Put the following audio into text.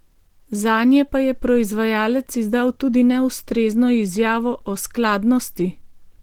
Zanje pa je proizvajalec izdal tudi neustrezno izjavo o skladnosti.